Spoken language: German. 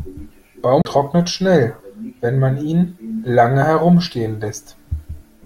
Baumkuchen vertrocknet schnell, wenn man ihn lange herumstehen lässt.